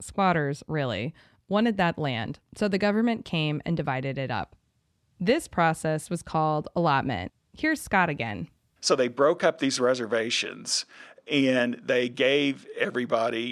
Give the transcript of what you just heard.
squatters really, wanted that land, so the government came and divided it up. This process was called allotment. Here's Scott again. So they broke up these reservations and they gave everybody